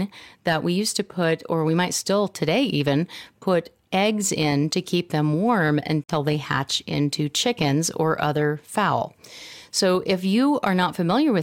that we used to put, or we might still today even put eggs in to keep them warm until they hatch into chickens or other fowl. So, if you are not familiar with